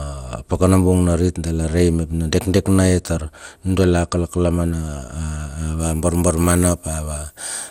a pakanabung narit dala rei mep na dekdek na he tar nudala a kalakalamana a a ava barbarmana ap ava